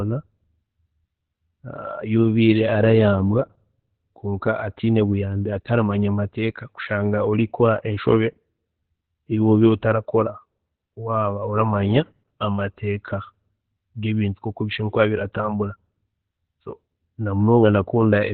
yobiire arayambwa kwonka atiine buyambi ataramanya mateeka, kushanga orikukora enshobe eyi wobiire otarakora waaba oramanya amateeka gebintu nkoku bishemeriire kuba biratambura, so namunonga ndakunda